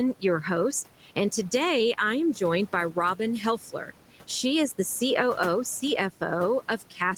your host, and today I am joined by Robin Helfler. She is the COO, CFO of